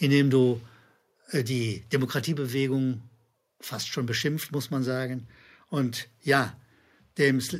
in dem du äh, die Demokratiebewegung fast schon beschimpft, muss man sagen. Und ja, dem